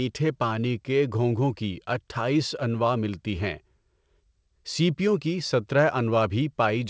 میٹھے پانی کے گھونگھوں کی اٹھائیس انواع ملتی ہیں۔ سیپیوں کی سترہ انواع بھی پائی